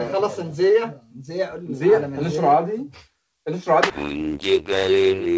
خلص نزيع نزيع نزيع نشره عادي نشره عادي